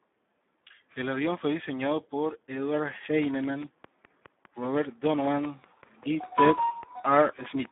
El avión fue diseñado por Edward Heinemann, Robert Donovan, y Ted R. Smith.